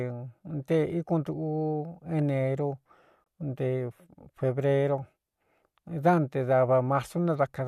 ntée íkunduꞌu eneru nte febreru dá nte dava masún ne da kada